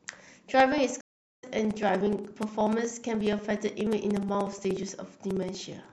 driving is and driving performance can be affected even in the mild stages of dementia